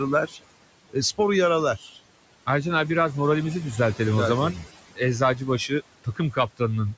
saldırılar e, sporu yaralar. Ercan abi biraz moralimizi düzeltelim, düzeltelim. o zaman. Eczacıbaşı takım kaptanının